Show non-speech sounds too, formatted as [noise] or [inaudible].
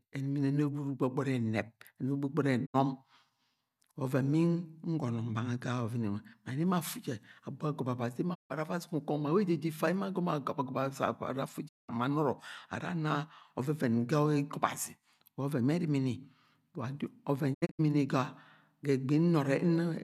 [unintelligible] ẹna ẹdudu gbọgbọri ẹnẹb ẹdudu gbọgbọri ẹnọm ọvẹn bi ngọnọ nbanga ga ọvini nwẹ ma nẹ emo afu jẹ abo agọbẹ ọbazi emo ara afa azungọ ukọnọgọ ma we eje jẹ ifa emo agọmọ [unintelligible] ara afu ma nọrọ ara ana ọvẹvẹn ga ikọbazi wa ọvẹn bẹ ẹrimi ni, wa ọvẹn yẹ ẹrimi ni [unintelligible] ẹgbẹ